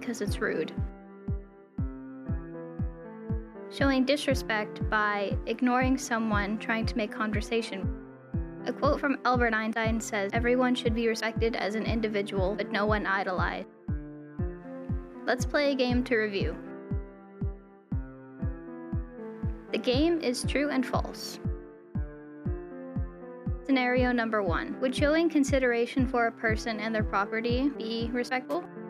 because it's rude. Showing disrespect by ignoring someone trying to make conversation. A quote from Albert Einstein says, Everyone should be respected as an individual, but no one idolized. Let's play a game to review. The game is true and false. Scenario number one Would showing consideration for a person and their property be respectful?